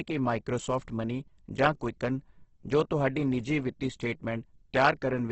ਕਿ Microsoft Money ਜਾਂ Quicken, ਜੋ ਤੁਹਾਡੀ ਨਿੱਜੀ ਵਿੱਤੀ ਸਟੇਟਮੈਂਟ ਤਿਆਰ ਕਰਨ